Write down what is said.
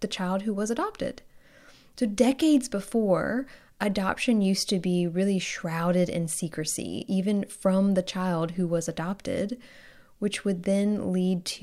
the child who was adopted. So, decades before, adoption used to be really shrouded in secrecy, even from the child who was adopted, which would then lead